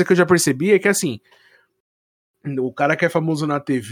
que eu já percebi é que assim, o cara que é famoso na TV,